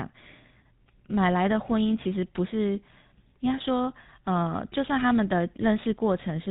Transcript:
样，买来的婚姻其实不是应该说呃就算他们的认识过程是